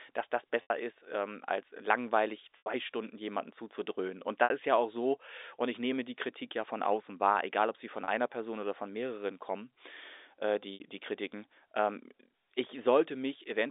dass das besser ist, ähm, als langweilig zwei Stunden jemanden zuzudröhnen. Und da ist ja auch so, und ich nehme die Kritik ja von außen wahr, egal ob sie von einer Person oder von mehreren kommen, äh, die, die Kritiken. Ähm, ich sollte mich